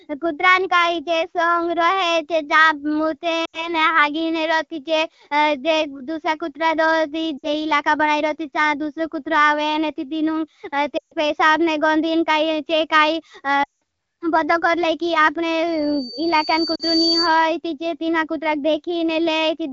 कुट्रान काई जे सोंग रोहे। जे जाब मुते, ना हागीन रोती, जे दूसरा कुट्रा रोती। जे इलाका बनाई रोती, चार दूसरा कुट्रा आवे। ने तीनु ते पेशाब ने गौंधीन काई। जे काई पतो कर ले, की आपने इलाकान कुट्रु नी होई। ती जे तीना कुट्राग देखी। ने लै, कह चार